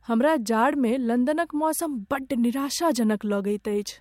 हमरा जाड़मे लन्दनक मौसम बड्ड निराशाजनक लगैत अछि।